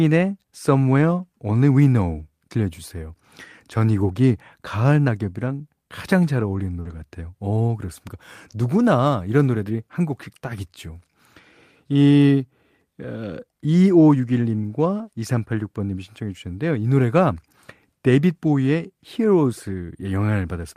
키인의 Somewhere Only We Know 들려주세요. 전 이 곡이 가을 낙엽이랑 가장 잘 어울리는 노래 같아요. 오, 어, 그렇습니까? 누구나 이런 노래들이 한 곡씩 딱 있죠. 이, 어, 2561님과 2386번님이 신청해 주셨는데요. 이 노래가 데빗 보이의 히어로즈의 영향을 받아서